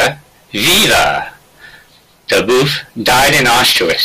"Viva" Daubeuf, died in Auschwitz.